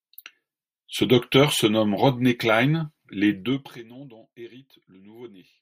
Ce docteur se nomme Rodney Cline, les deux prénoms dont hérite le nouveau-né.